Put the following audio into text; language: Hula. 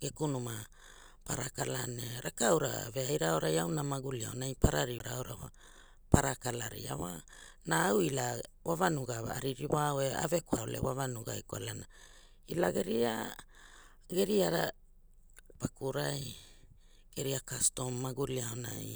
geku numa maguli aunai para ririwara aura wa para kalaria wa na au ila wa vanuga wa aririwao eh avehwara ole wa vanugai kwalana gila geria pakurai geria custom maguli aonai